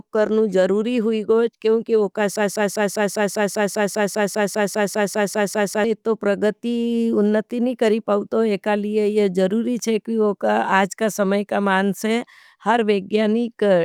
करनी जरूरी हुई। गोईज क्योंकि वोका से इतनो प्रगती उन्नती नहीं करी पाओ तो एकालिये यह जरूरी है। क्योंकि वोका आज का समय का मान से हर वेक्ति का